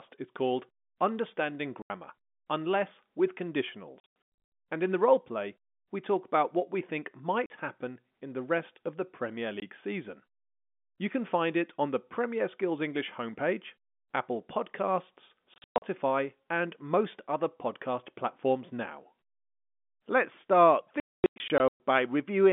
is called Understanding Grammar, Unless with Conditionals. And in the role play, we talk about what we think might happen in the rest of the Premier League season. You can find it on the Premier Skills English homepage, Apple Podcasts, Spotify, and most other podcast platforms now. Let's start this week's show by reviewing